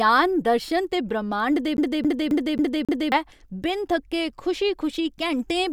विज्ञान, दर्शन ते ब्रह्मांड दे बारै बिन थक्के खुशी खुशी घैंटें